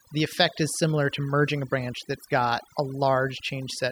the effect is similar to merging a branch that's got a large change set